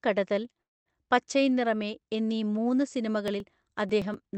കടതൽ, പച്ചൈ നിറമേ എന്നീ മൂന്ന് സിനിമകളിൽ അദ്ദേഹം